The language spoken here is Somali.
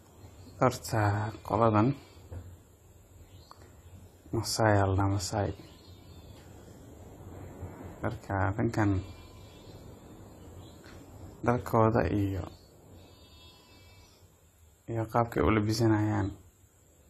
Horta qoladan masaay ayaa ladahaa, marka dadkan darkooda iyo qaabka aay ulabisanaayan